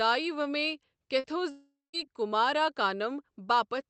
دایہ ومے کیتھوزھم کمار اکانم باپتھ